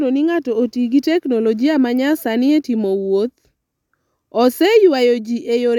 ni ng'ato oti gi teknoloji ma nyasani e timo wuoth, oseywayo ji e yore